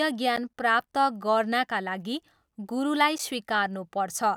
ज्ञान प्राप्त गर्नाका लागि गुरुलाई स्वीकार्नुपर्छ।